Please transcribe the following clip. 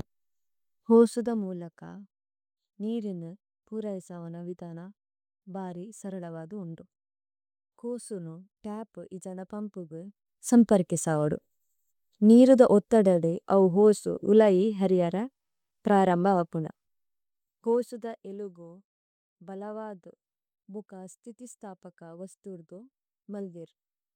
ഹോഉസുധ മോഉല ക, നിരിനു പുരൈസവന വിദന ബരി സരലവദു ഓന്ദോ। ഹോഉസുനു തപു ഇജന പമ്പുഗു സമ്പര് കിസവദു। നിരുധ ഓത്ഥദദേ അവ് ഹോഉസു ഉലയി ഹരിയര പ്രരമ്ബവപുന। ഹോഉസുധ ഏലു ഗോ ബലവദു ബുക സ്തിതി സ്തപക്ക വസ് തുര്ദോ മല്ഗിര്।